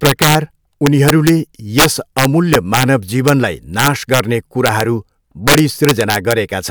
प्रकार उनीहरूले यस अमूल्य मानव जीवनलाई नाश गर्ने कुराहरू बढी सिर्जना गरेका